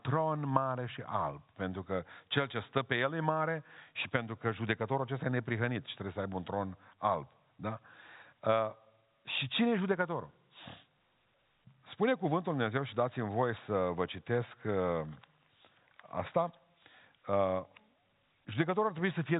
tron mare și alb, pentru că cel ce stă pe el e mare și pentru că judecătorul acesta e neprihănit și trebuie să aibă un tron alb. Da? Uh, și cine e judecătorul? Spune cuvântul Lui Dumnezeu și dați-mi voie să vă citesc uh, asta. Uh, Judecătorul ar trebui să fie